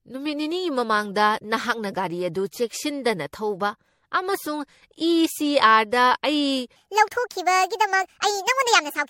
ꯅꯨꯃꯤꯠ ꯅꯤꯅꯤꯒꯤ ꯃꯃꯥꯡꯗ ꯅꯍꯥꯛꯀꯤ ꯒꯥꯔꯤ ꯑꯗꯨ ꯆꯦꯛꯁꯤꯟꯗꯅ ꯊꯧꯕ ꯑꯃꯁꯨꯡ ꯏ. ꯁꯤ. ꯑꯥꯔ. ꯗ ꯑꯩ ꯂꯧꯊꯣꯛꯈꯤꯕꯒꯤꯗꯃꯛ ꯑꯩ ꯅꯪꯉꯣꯟꯗ ꯌꯥꯝꯅ ꯁꯥꯎꯈꯤ